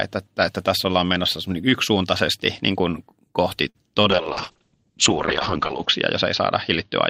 että, että, että tässä ollaan menossa yksisuuntaisesti niin kuin kohti todella suuria hankaluuksia, jos ei saada hillittyä